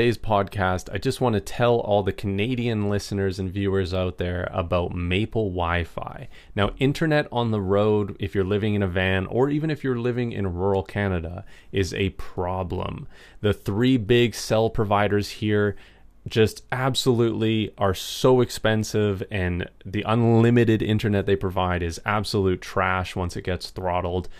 podcast, I just want to tell all the Canadian listeners and viewers out there about Maple Wi Fi. Now, internet on the road, if you're living in a van or even if you're living in rural Canada, is a problem. The three big cell providers here just absolutely are so expensive and the unlimited internet they provide is absolute trash once it gets throttled.